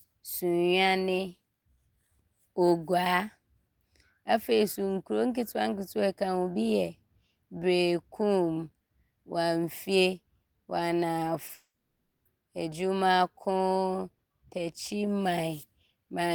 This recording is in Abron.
Sunyani, Oguaa. Afei so nkuro nketewa ɔka ho, bi yɛ Berekum, Wamfie, Wamenafo, Ajumako, Tachiman,